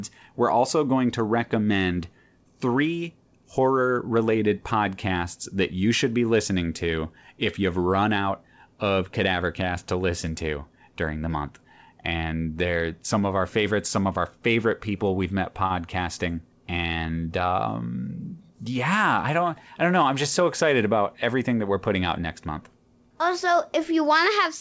we're also going to recommend three horror related podcasts that you should be listening to if you've run out of Cadavercast to listen to during the month. And they're some of our favorites, some of our favorite people we've met podcasting. And um, yeah, I don't, I don't know. I'm just so excited about everything that we're putting out next month. Also, if you want to have